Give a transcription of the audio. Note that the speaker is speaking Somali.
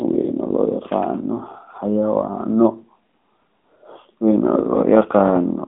weyn oo lo yaqano